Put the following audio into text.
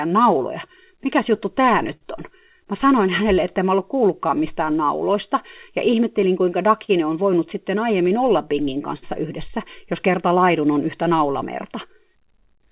nauloja? Mikäs juttu tää nyt on? Mä sanoin hänelle, että mä ollut kuullutkaan mistään nauloista, ja ihmettelin, kuinka Dakine on voinut sitten aiemmin olla Bingin kanssa yhdessä, jos kerta laidun on yhtä naulamerta.